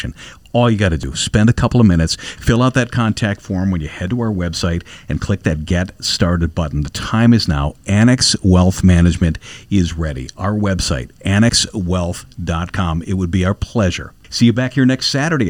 All you got to do, spend a couple of minutes, fill out that contact form when you head to our website and click that Get Started button. The time is now. Annex Wealth Management is ready. Our website, annexwealth.com. It would be our pleasure See you back here next Saturday